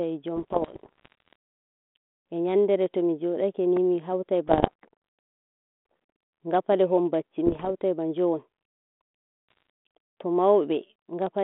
jumpawol. E nyandere to mi jodakeni mi hautai ba- ngafalihon bacci mi hautai ba joyon. To mauɓe ngafali